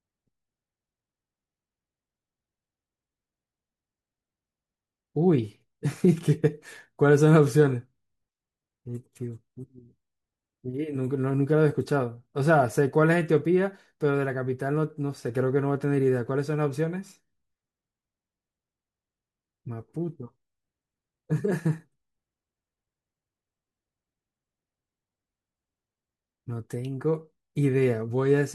Uy. ¿Qué? ¿Cuáles son las opciones? Y nunca, no- nunca lo he escuchado. O sea, sé cuál es Etiopía, pero de la capital no, no sé, creo que no voy a tener idea. ¿Cuáles son las opciones? Maputo. No tengo idea. Voy a decir